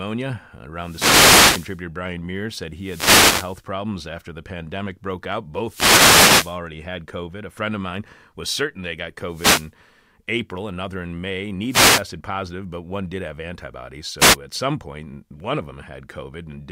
pneumonia. Around the same time, contributor Brian Mier said he had similar health problems after the pandemic broke out. Both thought they may have already had COVID. A friend of mine was certain they got COVID and April, another in May. Neither tested positive, but one did have antibodies. So at some point, one of them had COVID and